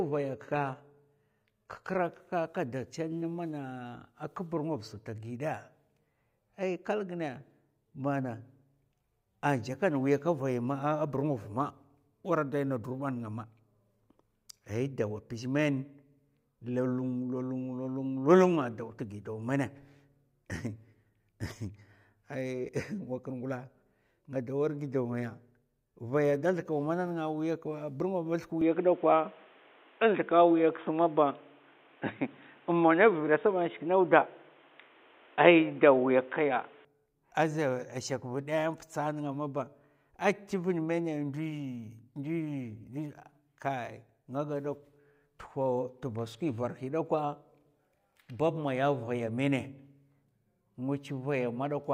vaya ka, kak kir a kada chan mana burngova sata a ghidɓ? Ai kal ghinna mana a jakan wi a burngov ma war a dai na durpa nènga ma ai dawa mpzè mèn lolun lolun lolun lolun a daw ta gidaw mèna ai wa kir ngula nga dwa war gidaw ngaya, vaya da zlakaw mana nènga a wuyak dakwa a burngova a wuyak dakwa in zlaka wuyak sa maba, in monna vhèvid da saba an shik naw da ai daw wuyak kaya, aza shèk vdɓ in ptsa nènga maba, a tuvnna mèn ndwèz ndwèz ndwèz kai nga ghad dawk tva skwi varhi da kwa bab maya vaya mèna nga chu vaya madakwa